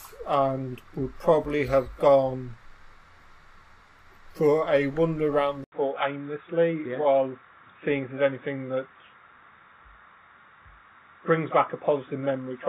and would probably have gone for a wander around the fort aimlessly Yeah. while seeing if there's anything that brings back a positive memory,